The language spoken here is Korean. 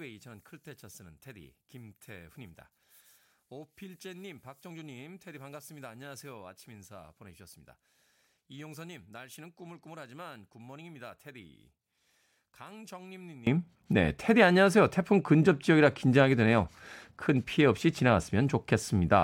프리웨이, 저는 클테차 쓰는 테디, 김태훈입니다. 오필재님, 박정주님, 테디 반갑습니다. 안녕하세요. 아침 인사 보내주셨습니다. 이용서님, 날씨는 꾸물꾸물하지만 굿모닝입니다. 테디. 강정림님, 네, 테디 안녕하세요. 태풍 근접 지역이라 긴장하게 되네요. 큰 피해 없이 지나갔으면 좋겠습니다.